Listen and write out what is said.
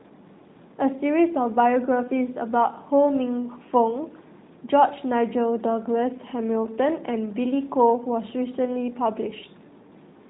a series of biographies about Ho Minfong George Nigel Douglas Hamilton and Billy Koh was recently published